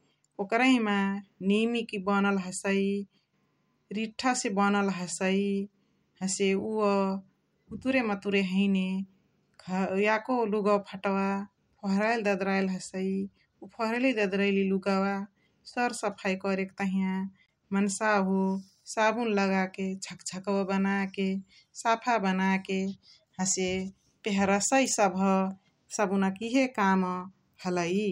। ओकरहिमा निमिक बनल हसइ, रिठ्ठा से बनल हसइ । हसे उअ उतुरे मतुरे हैने याको याको लुगवा फटवा फोहराइली ददराइली हसइ । य फोहराइली ददराइली लुगवा सरसफाइ करके तहिया मन्सावहाँ साबुन लगाके झक झकौवा बनके, साफा बनाके हसे पेहरसइ सबह । सबुनक इहे काम हलइ